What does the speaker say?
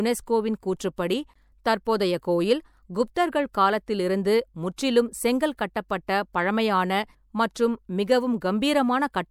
யுனெஸ்கோவின் கூற்றுப்படி, "தற்போதைய கோயில் குப்தர்கள் காலத்தில் இருந்து முற்றிலும் செங்கல் கட்டப்பட்ட பழமையான மற்றும் மிகவும் கம்பீரமான